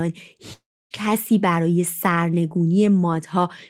هیچ کسی برای سرنگونی مادها